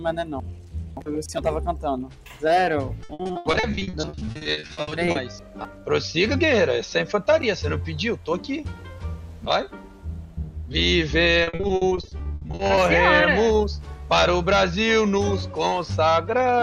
mas não é não. O senhor tava cantando. Zero, um. Agora é 20, porque falou três. demais. Prossiga, Guerreira. Essa é infantaria, você não pediu? Tô aqui. Vai. Vivemos, morremos, para o Brasil nos consagrar.